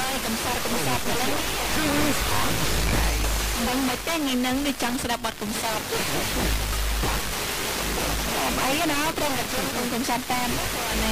យកំសាន្តកំសាន្តឡើងគឺមិនមកតែថ្ងៃនឹងដូចចង់ស្ដាប់បទកំសាន្តអីណាព្រមតែជួយកំសាន្តតាមគាត់ណែ